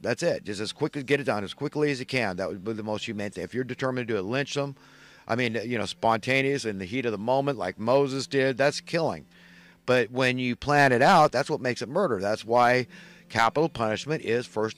That's it. Just as quickly get it done as quickly as you can. That would be the most humane thing. If you're determined to do it, lynch them. I mean, you know, spontaneous in the heat of the moment, like Moses did. That's killing. But when you plan it out, that's what makes it murder. That's why capital punishment is first